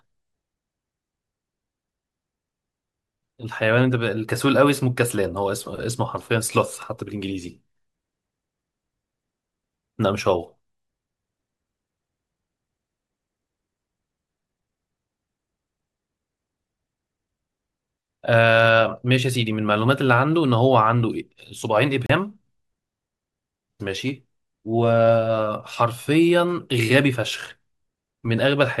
الحيوان ده ب- الكسول قوي اسمه الكسلان هو اسمه اسمه حرفيا سلوث حتى بالانجليزي لا مش هو آه ماشي يا سيدي من المعلومات اللي عنده ان هو عنده إيه- صباعين ابهام ماشي وحرفيا غبي فشخ من اغبى